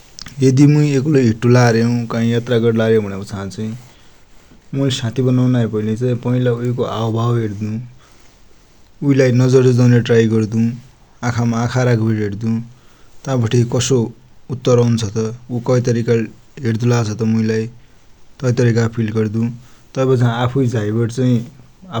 यदि मुइ एक्लोई हिट्टार्यौ काही यात्रा गर्द्दर्यु भुण्यापाछा चाही, मुइ साथि बनुनाहै पैल्ली उइका हावभाव हेद्दु, उइलाइ नजर जुधुन्या ट्राइ गर्द्दु, आँखामा आँखा राखिबटि हेर्द्दु, ता बठे कसो उत्तर औंछ त, कै तरिकाले हेद्दुलाछा मुइलाइ, तै तरिकाको फील गद्दु, तै पछा चाहिँ आफ़ुइ झाइबटि